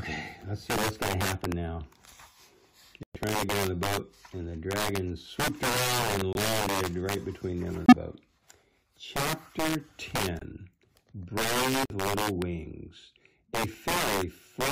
Okay, let's see what's going to happen now. They're trying to get on the boat, and the dragon swooped around and landed right between them and boat. Chapter 10 Brave Little Wings. A fairy fluttered